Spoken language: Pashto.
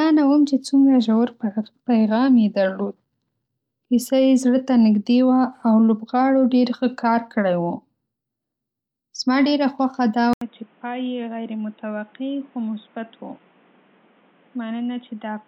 حیرانه وم چې څومره ژور پیغام یې درلود. کيسه یې زړه ته نږدې وه، او لوبغاړو ډېر ښه کار کړی و. زما ډېره خوښه دا وه چې پای یې غیر متوقع خو مثبت و. مننه چې دا